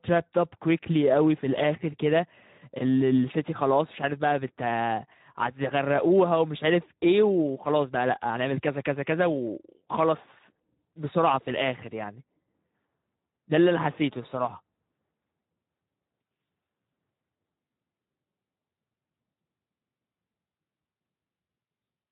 wrapped up quickly قوي في الاخر كده ال- السيتي خلاص مش عارف بقى بت هتغرقوها ومش عارف ايه وخلاص بقى لا هنعمل كذا كذا كذا وخلص بسرعه في الاخر يعني ده اللي انا حسيته الصراحه